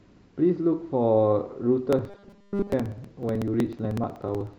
please look for Ruthanne when you reach Landmark Tower